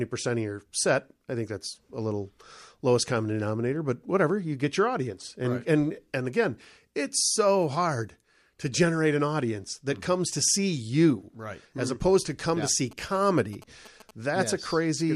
percent of your set. I think that's a little lowest common denominator, but whatever. You get your audience, and right. and and again, it's so hard to generate an audience that mm-hmm. comes to see you, right? As mm-hmm. opposed to come yeah. to mm-hmm. see comedy that's yes. a crazy